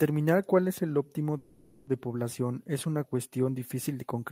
Determinar cuál es el óptimo de población es una cuestión difícil de